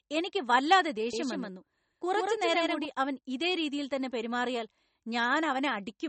എനിക്ക് വല്ലാതെ ദേഷ്യം വന്നു. കുറച്ച് നേരം കൂടി അവൻ ഇതേ രീതിയിൽത്തന്നെ പെരുമാറിയാൽ ഞാൻ അവനെ അടിക്കും.